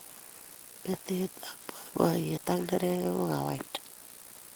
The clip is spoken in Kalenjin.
Betet ab boiboiyet ak neregek ko kawaida